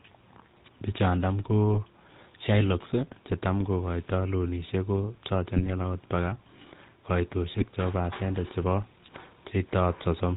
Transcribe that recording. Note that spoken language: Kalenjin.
bichoo tam ko shylocks che tam kokoitoi loanishek ko chargeni alaak paka koitosiek chebo [percentage] che ite akoot sosom